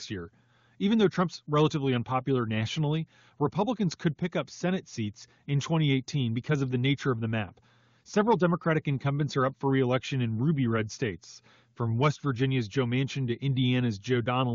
year. Even though Trump's relatively unpopular nationally, Republicans could pick up Senate seats in 2018 because of the nature of the map. Several Democratic incumbents are up for reelection in ruby red states, from West Virginia's Joe Manchin to Indiana's Joe Donnelly,